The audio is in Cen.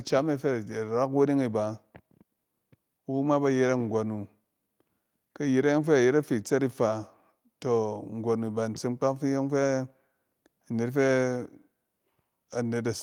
cam e fɛ da ra kuweneng e ba. Iwu ma ba yɛrɛ nggↄn wu. Ke yet ayↄng fɛ ayet afi tsɛf ifa, tↄ nggↄn wu ba ntseng kpaf ni nyↄng fɛ anet fɛ-anet da